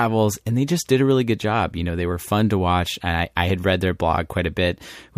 travels, and they just did a really good job. You know, they were fun to watch, and I, I had read their blog quite a bit.